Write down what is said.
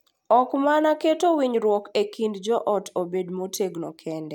Ok mana keto winjruok e kind joot obed motegno kende